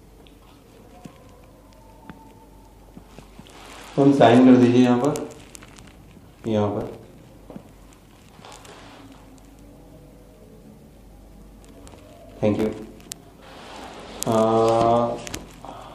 हम साइन कर दीजिए यहाँ पर यहाँ पर थैंक यू